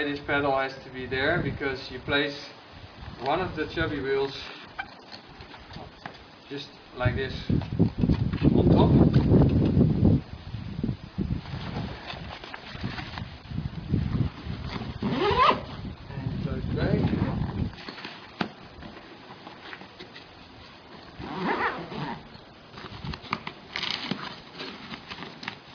this pedal has to be there, because you place one of the chubby wheels just like this on top